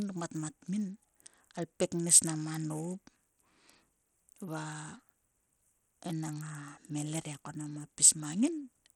kmatmat min a ipek ngnes nama no va enang a meleria ko nama pismang ngin